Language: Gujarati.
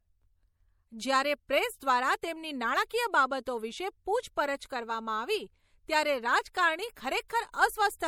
જ્યારે પ્રેસ દ્વારા તેમની નાણાકીય બાબતો વિશે પૂછપરછ કરવામાં આવી ત્યારે રાજકારણી ખરેખર અસ્વસ્થ